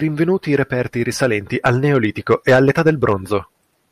rinvenuti reperti risalenti al Neolitico e all'Età del Bronzo.